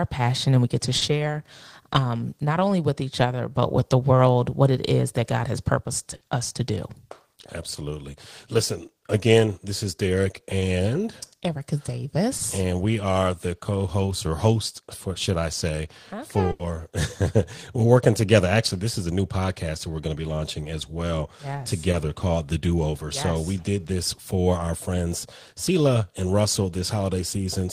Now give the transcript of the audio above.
our passion and we get to share um, not only with each other, but with the world what it is that God has purposed us to do. Absolutely. Listen, again, this is Derek and Erica Davis. And we are the co hosts or host for should I say okay. for we're working together. Actually, this is a new podcast that we're going to be launching as well yes. together called The Do Over. Yes. So we did this for our friends Sela and Russell this holiday season.